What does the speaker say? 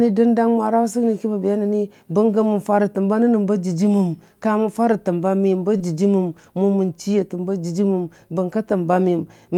dəndang mwarə wʊsəgniki, bə be nəni, bəngə mə farə təmba nənəm ba dəjimem, ka mən farə təmba məyim bə dəjimam mo mən chii a təmba dəjiməm bənki ntəm ba məyim